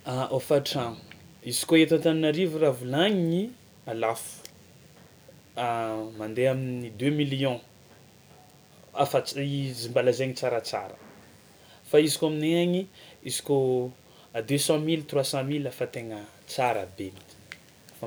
A hôfan-tragno, izy kôa eto Antananarivo raha volagniny a lafo, mandeha amin'ny deux millions afa-ts- izy mbala zay ny tsaratsara fa izy kôa mihaigny izy kôa a deux cents milles trois cents milles efa tegna tsara be, fa